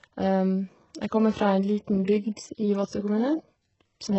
Jeg kommer fra en liten bygd i Vadsø kommune som